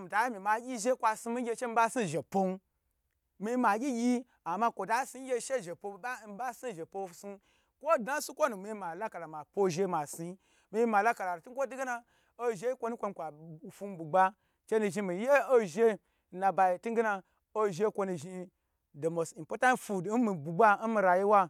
mi tami ma gyi zhe she mi ba sni zhe pwon miyi ma gyi gyi ama mita gyi ngye she mi ba snu pwo snu kwo dna sukwo nmu meyi ma la ma pwo zhe pwo ma sni miya mala kala ntukwo tu gona ozhe ye kwo kwa fumi bu gba chenu zhni miye ozhe nabayi ntungen kwo nu zhni the most important food in mi bugba n mi rayiwa